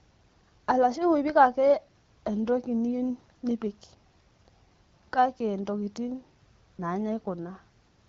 arashu ipikake entoki niyieu nipik kake ntokitin nanyae kuna.